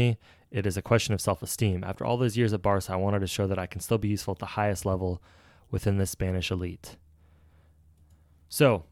me. It is a question of self esteem. After all those years at Barca, I wanted to show that I can still be useful at the highest level within the Spanish elite. So